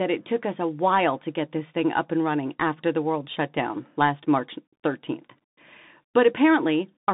that it took us a while to get this thing up and running after the world shut down last March 13th. But apparently, our